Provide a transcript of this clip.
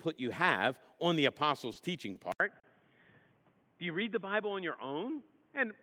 you have on the apostles' teaching part. Do you read the Bible on your own? And I don't know what